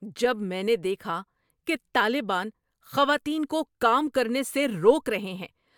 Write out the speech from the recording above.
جب میں نے دیکھا کہ طالبان خواتین کو کام کرنے سے روک رہے ہیں